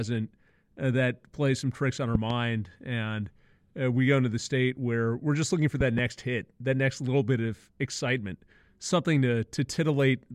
present. Uh, that plays some tricks on our mind, and uh, we go into the state where we're just looking for that next hit, that next little bit of excitement, something to to titillate